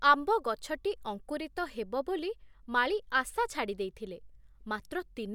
ଆମ୍ବ ଗଛଟି ଅଙ୍କୁରିତ ହେବ ବୋଲି ମାଳୀ ଆଶା ଛାଡ଼ି ଦେଇଥିଲେ, ମାତ୍ର ତିନି